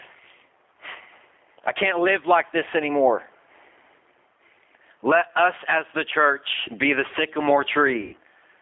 I can't live like this anymore. Let us as the church be the sycamore tree